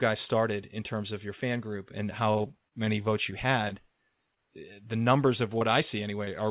guys started in terms of your fan group and how many votes you had. Eh, the numbers of what I see anyway are